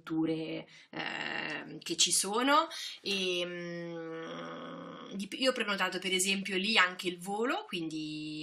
strutture ehm, che ci sono. E, mm, di- io ho prenotato per esempio lì anche il volo, quindi